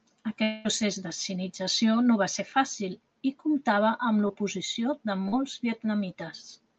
Aquest procés de sinització no va ser fàcil, i comptava amb l'oposició de molts vietnamites.